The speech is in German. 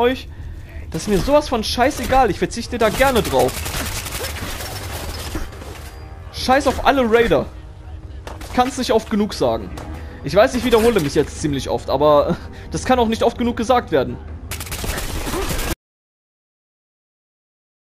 euch. Das ist mir sowas von scheißegal. Ich verzichte da gerne drauf. Scheiß auf alle Raider. Ich kann es nicht oft genug sagen. Ich weiß, ich wiederhole mich jetzt ziemlich oft, aber das kann auch nicht oft genug gesagt werden.